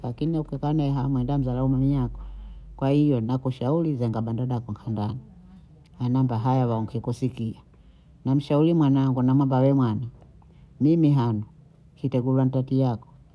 akini huku kane hamwe enda amdharau mami yakwe, kwa hiyo nakushauri nzenga banda dako nkaendani hanumba haya wankikusikia, namshauri mwanangu namwambia we mwana mimi hanu kintekulwa nteki yako